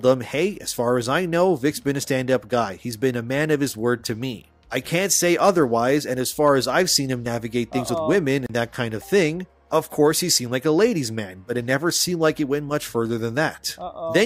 them, hey, as far as I know, Vic's been a stand up guy. He's been a man of his word to me. I can't say otherwise, and as far as I've seen him navigate things Uh-oh. with women and that kind of thing, of course, he seemed like a ladies' man, but it never seemed like it went much further than that. Uh-oh. Then